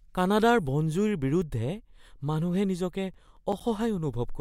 কানাডাৰ বন জুইৰ বিৰুদ্ধে মানুহে নিজকে অসহায় অনুভৱ